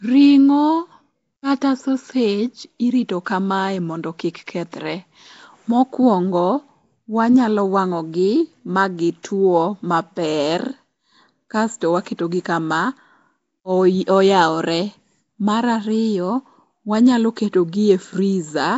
Ring'o kata sausage irito kamae mondo kik kethre. Mokwongo, wanyalo wang'ogi magitwo maber kasto waketogi kama oyawore. Mar ariyo wanyalo ketogi e freezer